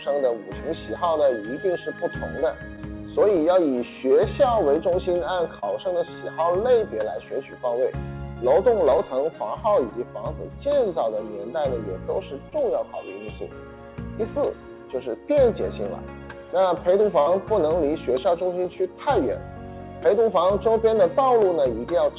生的五行喜好呢，一定是不同的。所以要以学校为中心，按考生的喜好类别来选取方位、楼栋、楼层、房号以及房子建造的年代呢，也都是重要考虑因素。第四就是便捷性了，那陪读房不能离学校中心区太远，陪读房周边的道路呢一定要